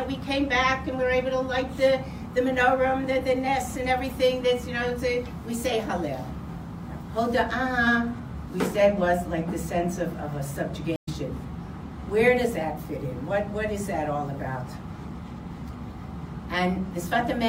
we came back and we were able to light the the menorah, the, the nest and everything. That's you know, a, we say Hallel. Hoda'ah we said was like the sense of, of a subjugation. Where does that fit in? What, what is that all about? And the Sfat Emet